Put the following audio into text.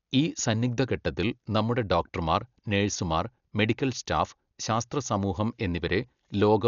ഈ സന്നിഗ്ധഘട്ടത്തിൽ നമ്മുടെ ഡോക്ടർമാർ , നഴ്സുമാർ , മെഡിക്കൽ സ്റ്റാഫ്, ശാസ്ത്ര സമൂഹം എന്നിവരെ ലോകം